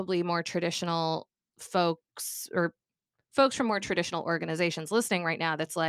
more traditional folks or folks from more traditional organizations listening right now that's